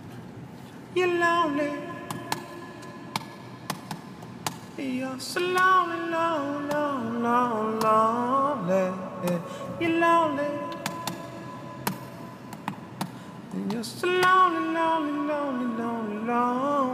You're lonely. You're so lonely, lonely, lonely, lonely. You're lonely. You're so lonely, lonely.